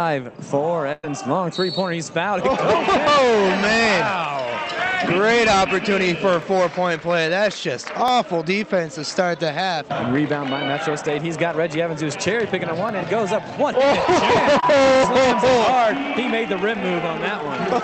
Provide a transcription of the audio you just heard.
Five, four, Evans, long three-pointer. He's fouled. oh, Great opportunity for a four-point play. That's just awful defense to start the half. And rebound by Metro State. He's got Reggie Evans, who's cherry picking on one, and goes up one. Oh. hard. He made the rim move on that one.